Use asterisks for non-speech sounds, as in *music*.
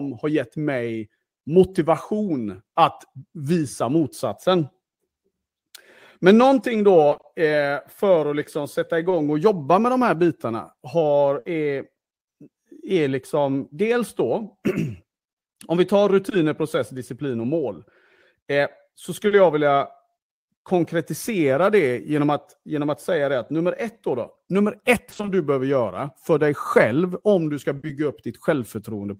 har gett mig motivation att visa motsatsen. Men någonting då eh, för att liksom sätta igång och jobba med de här bitarna har, är, eh, är liksom dels då, *clears throat* om vi tar rutiner, process, disciplin och mål, eh, så skulle jag vilja konkretisera det genom att, genom att säga det att nummer ett då, då, nummer ett som du behöver göra för dig själv om du ska bygga upp ditt självförtroende